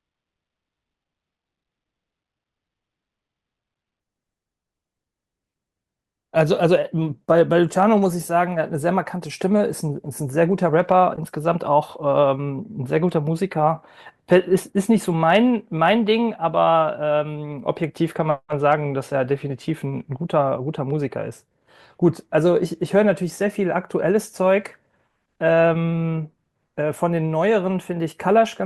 Also, also äh, m, bei, bei Luciano muss ich sagen, er hat eine sehr markante Stimme, ist ein, ist ein sehr guter Rapper, insgesamt auch ähm, ein sehr guter Musiker. Pe- Ist, ist nicht so mein, mein Ding, aber ähm, objektiv kann man sagen, dass er definitiv ein, guter, guter Musiker ist. Gut, also ich, ich höre natürlich sehr viel aktuelles Zeug. Ähm, äh, von den neueren finde ich Kalash ganz